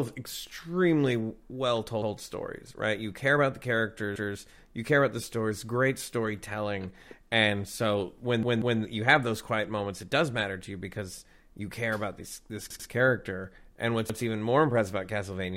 extremely well told stories, right? You care about the characters, you care about the stories, great storytelling, and so when you have those quiet moments, it does matter to you because you care about this this character. And what's even more impressive about Castlevania